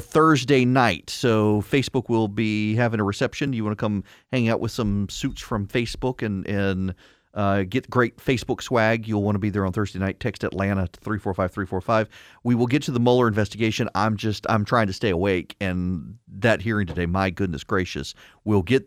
Thursday night. So Facebook will be having a reception. You want to come hang out with some suits from Facebook and and uh, get great Facebook swag. You'll want to be there on Thursday night. Text Atlanta to 345-345. We will get to the Mueller investigation. I'm just I'm trying to stay awake, and that hearing today, my goodness gracious, we'll get